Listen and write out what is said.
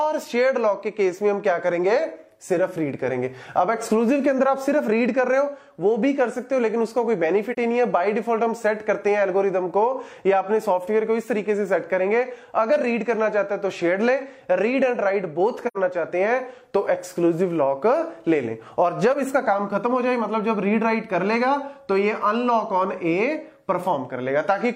shared lock के case में हम क्या करेंगे सिर्फ रीड करेंगे अब एक्सक्लूसिव के अंदर आप सिर्फ रीड कर रहे हो वो भी कर सकते हो लेकिन उसका कोई बेनिफिट ही नहीं है बाय डिफॉल्ट हम सेट करते हैं एल्गोरिदम को या अपने सॉफ्टवेयर को इस तरीके से सेट करेंगे अगर रीड तो करना चाहते हैं तो शेड ले रीड एंड राइट बोथ करना चाहते हैं तो एक्सक्लूसिव लॉक ले लें और जब इसका काम खत्म हो जाए मतलब जब रीड राइट कर लेगा तो ये अनलॉक ऑन ए परफॉर्म कर लेगा ताकि